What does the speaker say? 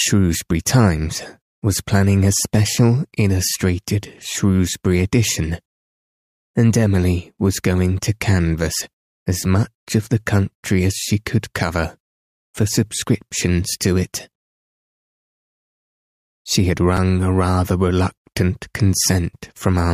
Shrewsbury Times was planning a special illustrated Shrewsbury edition, and Emily was going to canvass as much of the country as she could cover for subscriptions to it. She had rung a rather reluctant reluctant consent from Aunt